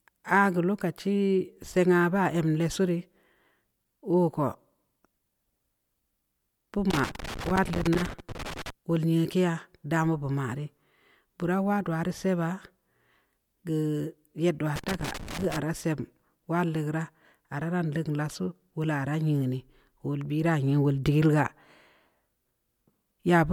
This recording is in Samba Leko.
aah geu lokachi sengha aah baa em lessu rii, oo ko, bu nma wad lenaa, wol nyeukeya, dambeud bu ma rii, beu raa wad wa rii sebaa, geu yed waa taagaa, aah raa leugn lessu, wola aah raa yeun dii, wol biraa, aah nyeu wol ding gaa, ya